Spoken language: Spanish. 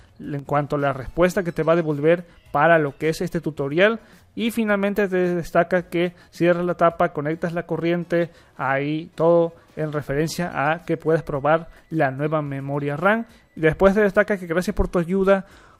en cuanto a la respuesta que te va a devolver para lo que es este tutorial. Y finalmente te destaca que cierras la tapa, conectas la corriente, ahí todo en referencia a que puedes probar la nueva memoria RAM. Y después te destaca que gracias por tu ayuda